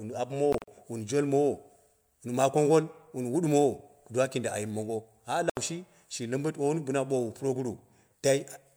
wun apumowo, wun jolmowu, wun ma kongol, wun wudumowo kɨduwa kindi ayim mongo, a laushi, shi limbit, wo wun bɨna ɓowu puroguru dai